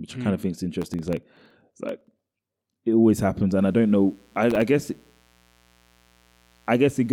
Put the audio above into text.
which mm. I kind of mm. think is interesting. It's like, it's like it always happens, and I don't know. I, I guess, it, I guess it